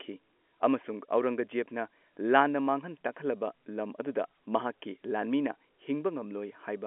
ꯂꯩꯈꯤ ꯑꯃꯁꯨꯡ ꯑꯧꯔꯪꯒꯖꯦꯕꯅ ꯂꯥꯟꯅ ꯃꯥꯡꯍꯟ ꯇꯥꯛꯍꯜꯂꯕ ꯂꯝ ꯑꯗꯨꯗ ꯃꯍꯥꯛꯀꯤ ꯂꯥꯟꯃꯤꯅ ꯍꯤꯡꯕ ꯉꯝꯂꯣꯢ ꯍꯥꯏꯕ